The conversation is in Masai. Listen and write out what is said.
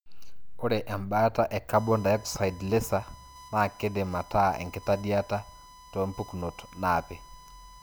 ore embaata e carbon dioxide laser na kindim ata enkitadiata topukunot napii.